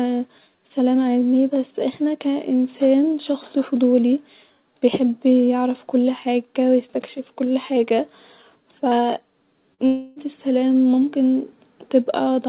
سلام علمي بس احنا كا-انسان شخص فضولي بيحب يعرف كل حاجه-ويستكشف كل حاجه فا- السلام ممكن تبقي